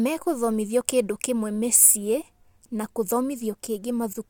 Mekũthomithwa kĩndũ kĩmwe mĩciĩ na kũthomithwa kĩngĩ